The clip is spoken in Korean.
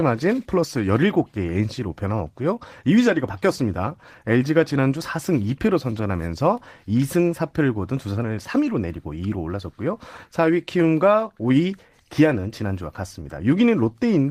마진 플러스 17개의 NC로 변함없고요. 2위 자리가 바뀌었습니다. LG가 지난주 4승 2패로 선전하면서 2승 4패를 거둔 두산을 3위로 내리고 2위로 올라섰고요. 4위 키움과 5위 기아는 지난주와 같습니다. 6위는 롯데인데